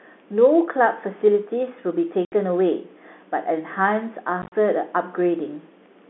no club facilities will be taken away but enhanced after the upgrading